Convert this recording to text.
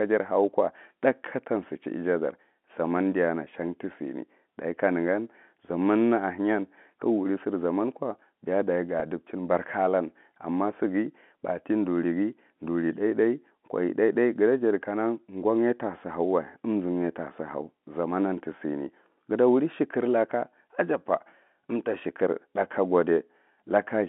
kajarhau ko thùh ka ta sichi ijadar zaman diyana shan tisini dachi ka negan zaman na ahenya kagu wuri sir zaman ko beya dachi ga dubchin barka alar umma sighi bufti durighi duri tháy, tháhy, kowiye tháy tháy ga ta jadi kana gonye ta sihauwa umzinye ta sihau zaman na tisane, ga ta wuri shekurlaka umtu shekur tháhka godai lako